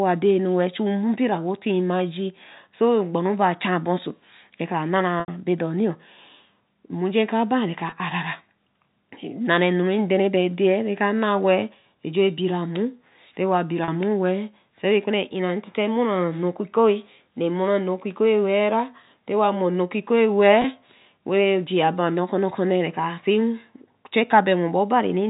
towa dae-nu wel chu mie bira we taamaji so ogbaru bo-oh bowee ɛcha boso we ka naha. bodomi mujii ɛka ba rekaaũr naranu ndeh rebi edae reka naah wel reju bira mu nti wa bira muu wel sa re kparah iktite we mora ehu oki kooh remora ẽnu oki kooh welra tlwa moral ɛnu oki kooh wel wo ojii a bah adah okunne okunne reka si chu ɛka-bari worbo bari reden